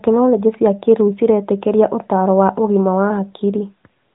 Tekinoronjĩ cia kĩrĩu ciretĩkĩria ũtaaro wa ũgima wa hakiri